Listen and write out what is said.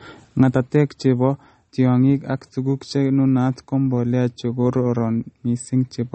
ng'atatek che po tyong'ik ak tuguk che nunat ko mbolea che korooron mising' che po